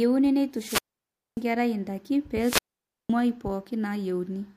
eyieuni enkerai indaiki pee imuai pooki naayieuni